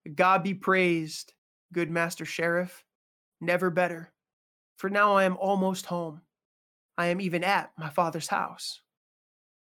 God be praised, good Master Sheriff, never better. For now I am almost home. I am even at my father's house.